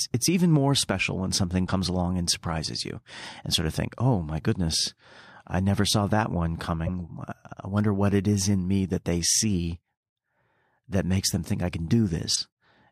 it's even more special when something comes along and surprises you, and sort of think, oh my goodness, I never saw that one coming. I wonder what it is in me that they see that makes them think I can do this,